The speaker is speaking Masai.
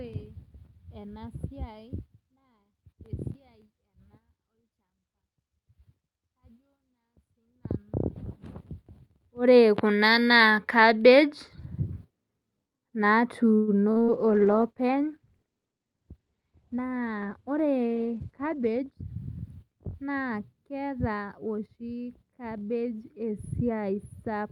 ena siai naa esiai ena ore kuna naa cabbage natuuno olopeny naa ore cabbage naa keata oshi cabbage esiai